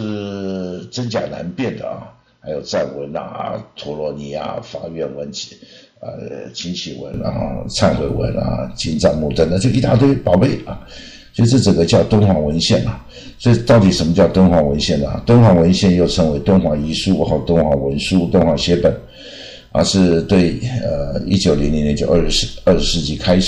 是真假难辨的啊，还有赞文啊，陀罗尼啊，法愿文集。呃，秦启文，啊、忏悔文啊，金帐木等等，这一大堆宝贝啊，所以这整个叫敦煌文献啊。所以到底什么叫敦煌文献呢？敦煌文献又称为敦煌遗书或敦煌文书、敦煌写本，啊，是对呃一九零零年就二十世二十世纪开